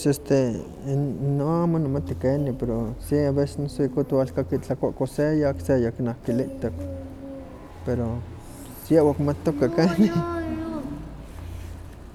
este no amo nimati keni pero si a veces ihkon tiwalkaki tlakokoseya, seyak na kinahkilihtok, pero pues yehwa kimatokeh kenih.